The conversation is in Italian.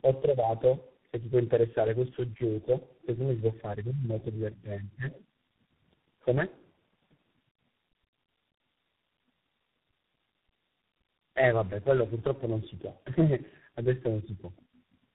Ho trovato, se ti può interessare, questo gioco che secondo me si può fare, secondo me è molto divertente. Come? Eh vabbè, quello purtroppo non si può. Adesso non si può.